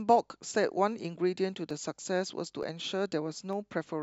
Bock said one ingredient to the success was to ensure there was no preferential